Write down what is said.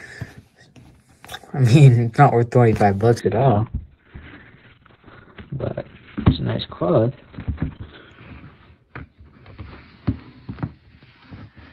I mean, it's not worth 25 bucks at all. But it's a nice cloth.